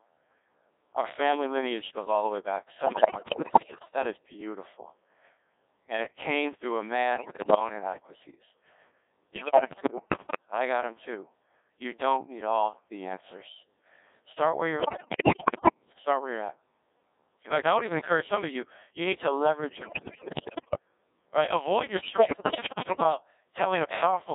Our family lineage goes all the way back somehow to Ephesus. That is beautiful. And it came through a man with his own inadequacies. You got him too. I got him too. You don't need all the answers. Start where you're at. Start where you're at. In fact, I would even encourage some of you, you need to leverage your weaknesses, right? Avoid your strengths. Let's just talk about telling a powerful